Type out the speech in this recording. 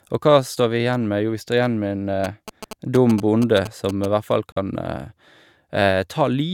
Og hva står vi igjen med, jo, vi står igjen med en dum bonde som hvert fall kan ta liv.